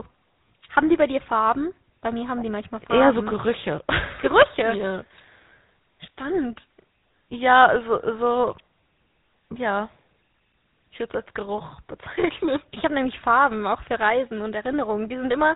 haben die bei dir Farben? Bei mir haben die manchmal Farben. Eher so Gerüche. Gerüche. ja. Spannend. Ja, so, so ja. Ich würde es als Geruch bezeichnen. Ich habe nämlich Farben, auch für Reisen und Erinnerungen. Die sind immer